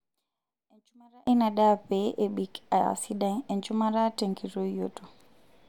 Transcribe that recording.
Enchumata eina daa pee ebik aa sidai, enchumata tenkitoyioto.